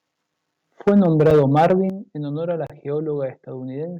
Fue nombrado Marvin en honor a la geóloga estadounidense